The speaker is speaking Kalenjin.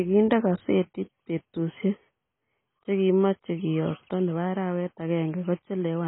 Kikente kasetiii betushe che kimocheikeyookto ni bo arawet akenge kochelewan